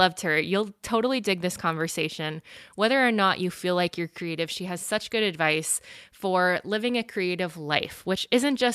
loved her. You You'll totally dig this conversation, whether or not you feel like you're creative. She has such good advice for living a creative life, which isn't just